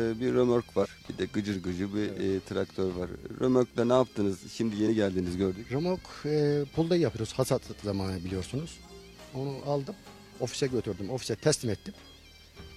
bir römork var. Bir de gıcır gıcır bir evet. e, traktör var. Römorkla ne yaptınız? Şimdi yeni geldiniz gördük. Römork e, pulda yapıyoruz. Hasat zamanı biliyorsunuz. Onu aldım. Ofise götürdüm. Ofise teslim ettim.